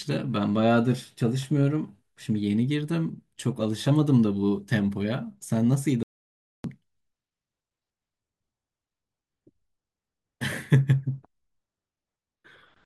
işle? Ben bayağıdır çalışmıyorum. Şimdi yeni girdim. Çok alışamadım da bu tempoya. Sen nasıl idare